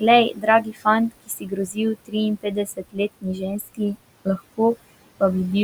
Glej, dragi fant, ki si grozil triinpetdesetletni ženski, lahko pa bi